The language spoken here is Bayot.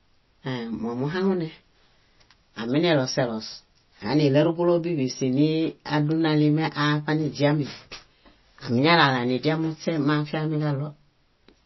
. Ẽẽ momuhaŋune, aminiloseloos haniiɭeruḃulo bíḃi siniadunali miaṗaniźiami, amiñalalanidiamuśe moafiamiġaɭo